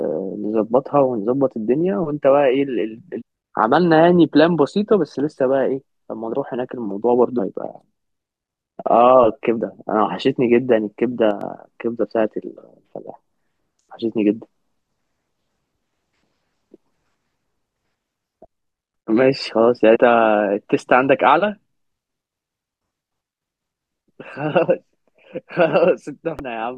آه، نظبطها ونظبط الدنيا وانت بقى ايه ال... ال... ال... عملنا يعني بلان بسيطة بس لسه بقى ايه لما نروح هناك الموضوع برضو هيبقى اه الكبدة انا وحشتني جدا الكبدة الكبدة بتاعت الفلاح وحشتني جدا ماشي خلاص يعني انت التست عندك اعلى خلاص خلاص اتفقنا يا عم